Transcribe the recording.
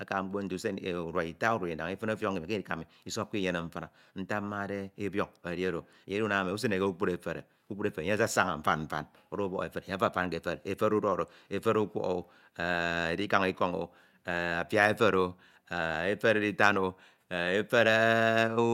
aka mkpo nte usen urua ita, urua inañ ifin ọfiọñ kied mekeme ikama e isọpke inyene mfina, ntak mmade ebiọñ edi oro, enye edi unam emi edide, usine ke kpukpru efere, kpukpru efere enye asasaña mfan mfan, uda ubọk efere enye afafan ke kpukpru efere, efere udọd o, efere ukwọhọ, efere, e edikañ ikọñ o, e afia efere o, e efere editam